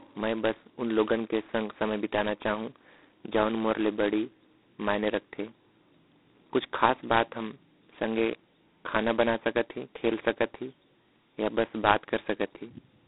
मैं बस उन लोगन के संग समय बिताना चाहु जॉन मोर ले बड़े मायने रखते। कुछ खास बात हम संगे खाना बना सकत ही खेल सकत। ही य बात कर सकत ही